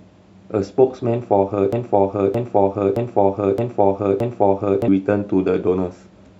a spokesman for her returned to the donors